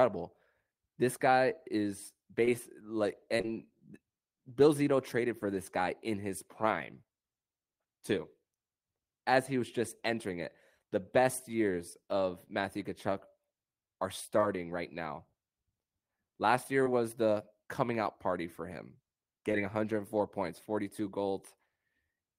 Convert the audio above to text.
incredible. This guy is base like and Bill Zito traded for this guy in his prime, too, as he was just entering it. The best years of Matthew Tkachuk are starting right now. Last year was the coming out party for him, getting 104 points, 42 goals,